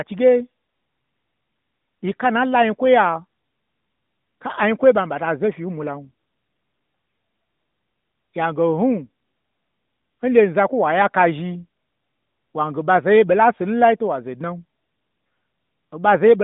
wachige, nyika na la nyi kwoya, ka anyi kwoyen ɓanyi ɓata zofyi n mulan, yange nhnun, nghye zakwoi wa ya kazhi, wange oɓa za ye lai, woɓo la sonu to wa zednan, oɓa zaye